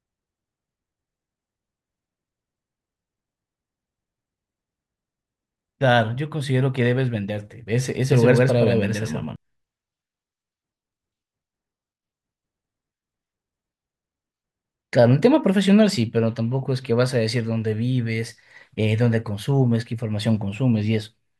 Claro, yo considero que debes venderte. Ese, ese lugar es para venderse, hermano. Claro, un tema profesional sí, pero tampoco es que vas a decir dónde vives, eh, dónde consumes, qué información consumes y eso.